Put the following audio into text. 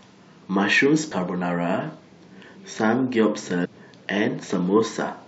Mushroom Carbonara Samgyeopsal and Samosa